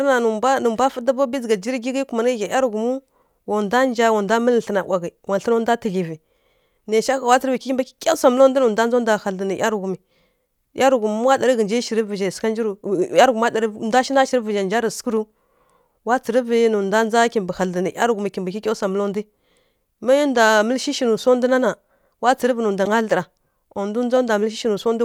na nǝ mbwa fǝyǝ dabobi jǝgha girgǝ ndǝ kuma mǝ hyǝ kuma na ghyi ˈyaraghum wa na mǝl tlǝn na waghǝ wa tlǝn nda tǝghǝvǝ kimɓǝ kikya swa mǝl nda na wa tsǝrǝvǝ nǝ nda hadlǝn nǝ ˈyaraghum wa ˈyaraghum ɗara ghǝnji shǝrǝ vushǝ vushǝ yǝ sǝghǝ nja rǝw wa tsǝrǝvǝ nǝ nda nja nǝ hadlǝn nǝ ˈyaraghum mǝ nda mǝl shǝshǝ nǝ su nda na na wa tsǝrǝvǝ nǝ ndanga tlǝr a nda nja nda mǝl shǝshǝ nǝ su nda